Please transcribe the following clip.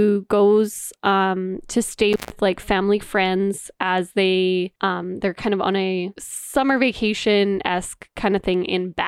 who goes um, to stay with like family friends as they um, they're kind of on a summer vacation esque kind of thing in